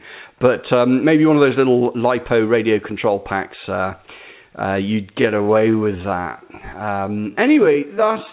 but um, maybe one of those little lipo radio control packs uh, uh, you'd get away with that. Um, anyway, that's the